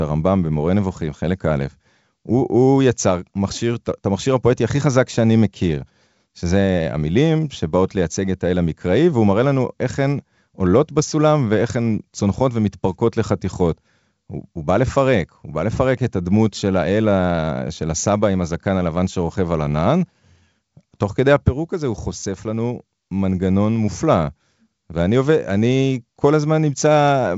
הרמב"ם במורה נבוכים, חלק א', הוא, הוא יצר מכשיר, את המכשיר הפואטי הכי חזק שאני מכיר, שזה המילים שבאות לייצג את האל המקראי, והוא מראה לנו איך הן עולות בסולם ואיך הן צונחות ומתפרקות לחתיכות. הוא, הוא בא לפרק, הוא בא לפרק את הדמות של האל, ה, של הסבא עם הזקן הלבן שרוכב על ענן. תוך כדי הפירוק הזה הוא חושף לנו מנגנון מופלא. ואני עובד, אני כל הזמן נמצא